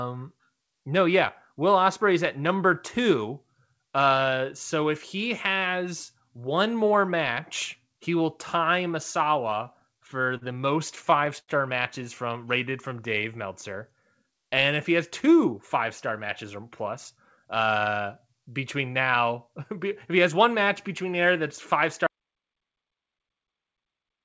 no, yeah, Will is at number two. Uh, so if he has one more match, he will tie Misawa for the most five star matches from rated from Dave Meltzer. And if he has two five star matches or plus, uh, between now, if he has one match between there that's five star